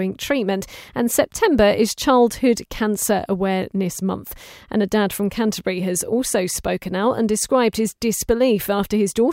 treatment. And September is Childhood Cancer Awareness Month. And a dad from Canterbury has also spoken out and described his disbelief after his daughter